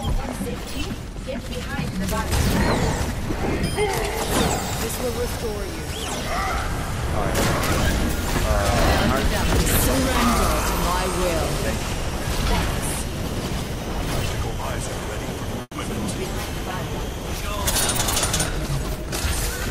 Get behind This will restore you.